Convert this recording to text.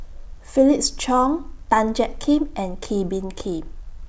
Felix Cheong Tan Jiak Kim and Kee Bee Khim